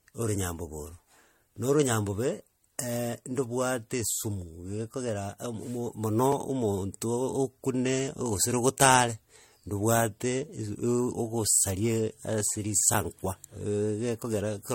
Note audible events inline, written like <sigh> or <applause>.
oronyambobe oro. Na oronyambobe, <hesitation> ndobwate esumu gekogera aum mu mono omonto okune gose rogotare, ndobwate <hesitation> ogosaria ase risankwa, <hesitation> gekorera